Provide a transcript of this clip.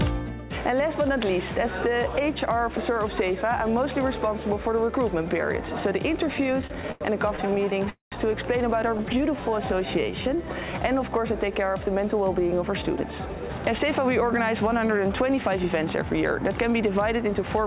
not least, as the HR officer of Sefa, I'm mostly responsible for the recruitment periods, so the interviews and the coffee meetings to explain about our beautiful association. And of course, I take care of the mental well-being of our students. At SEFA we organize 125 events every year that can be divided into four